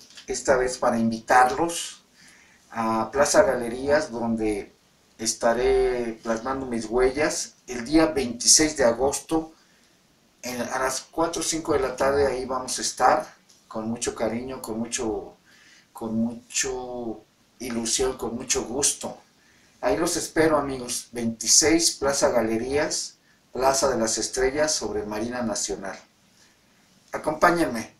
esta vez para invitarlos a Plaza Galerías donde estaré plasmando mis huellas el día 26 de agosto a las 4 o 5 de la tarde ahí vamos a estar con mucho cariño, con mucho con mucho ilusión, con mucho gusto. Ahí los espero amigos, 26 Plaza Galerías, Plaza de las Estrellas sobre Marina Nacional. Acompáñenme,